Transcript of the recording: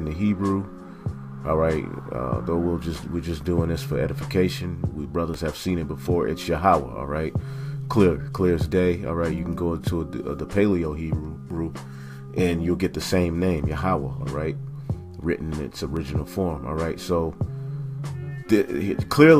the Hebrew, all right, uh, though we'll just we're just doing this for edification. We brothers have seen it before. It's Yahawah, all right, clear, clear as day. All right, you can go into a, a, uh, the Paleo Hebrew and you'll get the same name, Yahawah, all right written in its original form. All right, so th- clearly